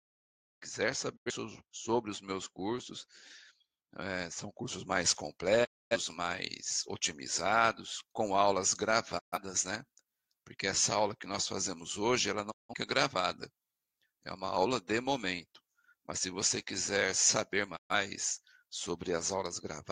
se você quiser saber sobre os meus cursos. É, são cursos mais completos, mais otimizados, com aulas gravadas, né? Porque essa aula que nós fazemos hoje, ela não fica gravada. É uma aula de momento. Mas se você quiser saber mais sobre as aulas